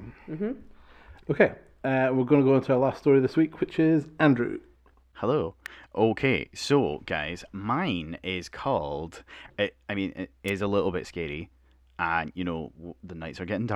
Mm-hmm. Okay, uh, we're going to go into our last story this week, which is Andrew. Hello. Okay, so guys, mine is called. It, I mean, it is a little bit scary, and you know the nights are getting